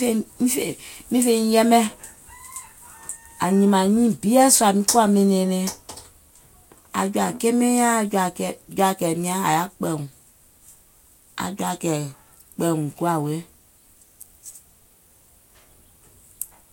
miŋ fè nyiŋ yɛmɛ̀. Àŋ nyìmàŋ nyiŋ biɛ̀ sùà miŋ kuwà ɓɛìŋ nɛɛnɛŋ. Aŋ keemeim nyàŋ, aŋ jɔ̀à jààkɛ̀ɛ̀im nyȧŋ yaȧ kpɛ̀ɛ̀ùŋ.